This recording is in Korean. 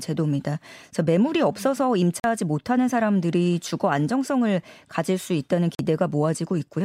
제도입니다. 그래서 매물이 없어서 임차하지 못하는 사람들이 주거 안정성을 가질 수 있다는 기대가 모아지고 있고요.